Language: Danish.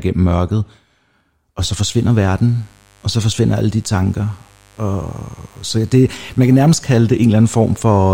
igennem mørket, og så forsvinder verden, og så forsvinder alle de tanker. Og, så det, man kan nærmest kalde det en eller anden form for,